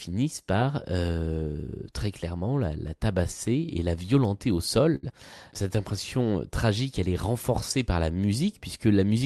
finissent par euh, très clairement la, tabasser et la violenter au sol. Cette impression tragique, elle est renforcée par la musique, puisque la musique